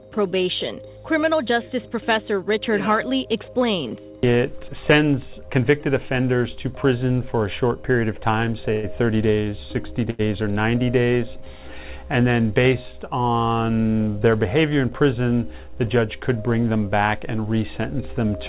probation? Criminal justice professor Richard Hartley explains. It sends convicted offenders to prison for a short period of time, say 30 days, 60 days, or 90 days. And then based on their behavior in prison, the judge could bring them back and resentence them to